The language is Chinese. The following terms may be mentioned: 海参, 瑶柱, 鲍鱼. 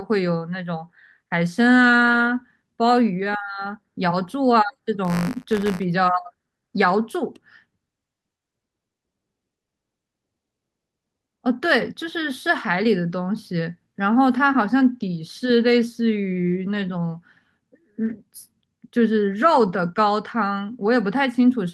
会有那种海参啊、鲍鱼啊、瑶柱啊这种，就是比较瑶柱。哦，对，就是是海里的东西，然后它好像底是类似于那种，嗯，就是肉的高汤，我也不太清楚